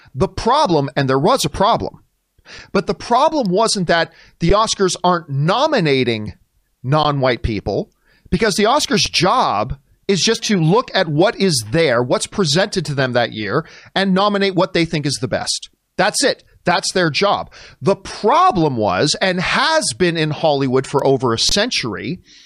the problem, and there was a problem, but the problem wasn't that the Oscars aren't nominating non white people because the Oscars' job is just to look at what is there, what's presented to them that year, and nominate what they think is the best. That's it. That's their job. The problem was, and has been in Hollywood for over a century,